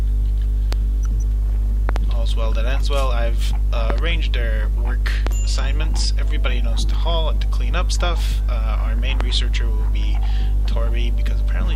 All's well that ends well. I've uh, arranged their work assignments. Everybody knows to haul and to clean up stuff. Uh, our main researcher will be Torby because apparently